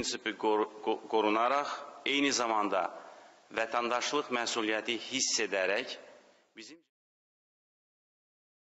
prinsipi qor qorunaraq, eyni zamanda vətəndaşlıq məsuliyyəti hiss edərək bizim cəmiyyətimiz